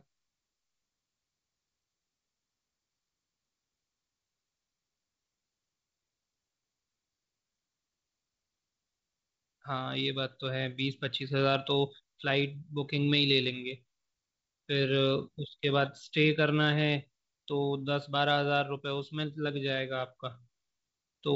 हाँ ये बात तो है बीस पच्चीस हजार तो फ्लाइट बुकिंग में ही ले लेंगे फिर अ, उसके बाद स्टे करना है तो दस बारह हजार रुपये उसमें लग जाएगा आपका तो